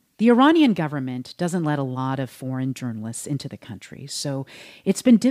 The Iranian government doesn't let a lot of foreign journalists into the country, so it's been